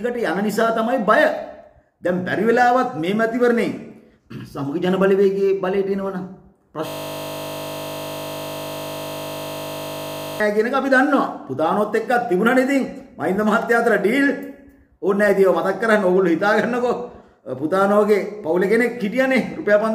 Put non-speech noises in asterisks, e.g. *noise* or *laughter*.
යන නිසා තමයි බය. දැන් බැරි වෙලාවත් මේ මැතිවරණේ *clears throat* සමග ජන බලවේගයේ බලයට එනවනම් ප්‍රශ්නයක් නැහැ කියන එක අපි දන්නවා. පුතානෝත් එක්ක තිබුණානේ ඉතින් මහින්ද මහත්තයා අතර ඩීල් ඕනේ නැහැ ඉතින් මතක් කරන්න ඕගොල්ලෝ හිතා ගන්නකෝ. පුතානෝගේ පවුල කෙනෙක් හිටියනේ රුපියල්